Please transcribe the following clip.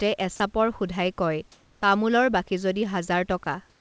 এচাপৰ শোধায় কয় তামোলৰ বাকী যদি হাজাৰ টকা